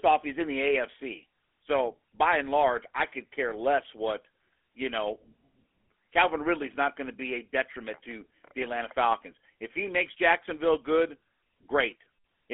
off, he's in the AFC. So by and large, I could care less what you know, Calvin Ridley's not going to be a detriment to the Atlanta Falcons. If he makes Jacksonville good, great.